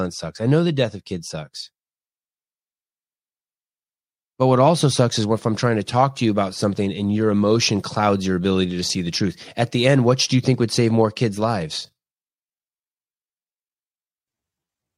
sucks. I know the death of kids sucks. But what also sucks is if I'm trying to talk to you about something and your emotion clouds your ability to see the truth. At the end, what do you think would save more kids' lives?